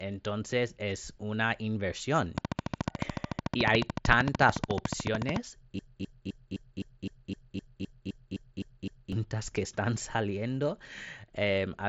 entonces, es una inversión. Y hay tantas opciones tintas que están saliendo. Em,